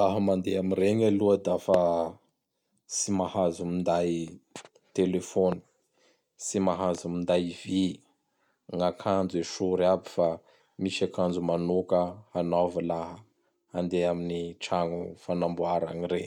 Laha mandeha am regny aloha dafa tsy mahazo minday telefôny. Tsy mahazo minday vy. Gn'akanjo esory aby fa misy akanjo manoka anaova laha handeha am tragno fanamboara an regny.